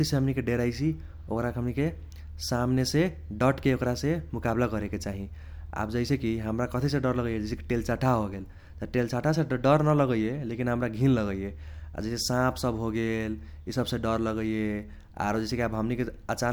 हमनीके डेराइसी ओक्राके हमनीके सामनेसे डटके ओक्रासे मुकाब्ला करेके चाही । आब जैसे कि हमरा कथीसे डर लगैये जैसे कि टेलचट्हा होगेल, आ टेलचट्हासे त डर न लगैये लेकिन हमरा घिन लगैये । आब जैसे सांप सब होगेल इसबसे डर लगैये, आरों जैसे कि आब हमनीके आचानक